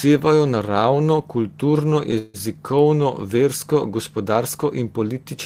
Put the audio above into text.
Odsevajo naravno, kulturno, jezikovno, versko, gospodarsko in politično